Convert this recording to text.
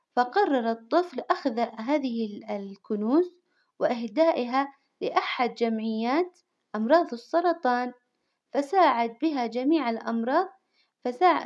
فقرر الطفل أخذ هذه ال- الكنوز وإهدائها لأحد جمعيات أمراض السرطان، فساعد بها جميع الأمراض،